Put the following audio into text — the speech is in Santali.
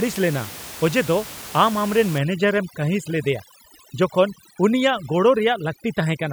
ᱟᱹᱲᱤᱥ ᱞᱮᱱᱟ ᱚᱡᱮᱫᱚ ᱟᱢ ᱟᱢᱨᱮᱱ ᱢᱮᱱᱮᱡᱟᱨ ᱮᱢ ᱠᱟᱺᱦᱤᱥ ᱞᱮᱫᱮᱭᱟ ᱡᱚᱠᱷᱚᱱ ᱩᱱᱤᱭᱟᱜ ᱜᱚᱲᱚ ᱨᱮᱭᱟᱜ ᱞᱟᱹᱠᱛᱤ ᱛᱟᱦᱮᱸ ᱠᱟᱱᱟ